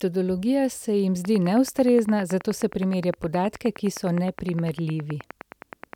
Metodologija se jim zdi neustrezna, zato se primerja podatke, ki so neprimerljivi.